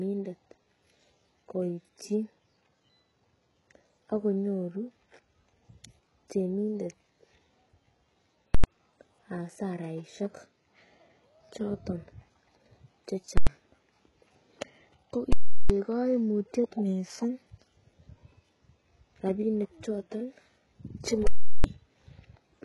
temindet koityi, akonyoryu temindet hasaraisiek choton chechang ko koimutie miissing rapinik choton chemo